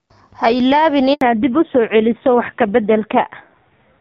Ha iloobin inaad dib u soo celiso wax ka beddelka